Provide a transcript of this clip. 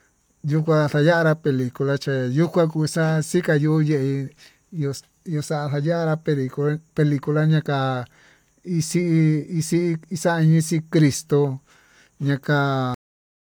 yukua xayanrá pelicula che'e yuu kuá kuxixa xhika yuu yee yuxa'a kaya pelicu pelicula ñuu ka'á, ixii ixii kixañi xhii cristo ña'a ka'a xanii